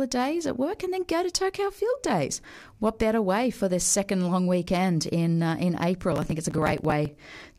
of days at work and then go to Tocal Field Days. What better way for this second long weekend in uh, in April? I think it's a great way